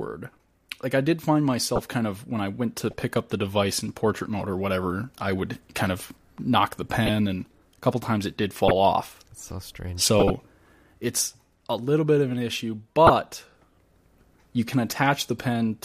like I did find myself kind of when I went to pick up the device in portrait mode or whatever, I would kind of knock the pen and a couple times it did fall off. so strange. So it's a little bit of an issue, but you can attach the pen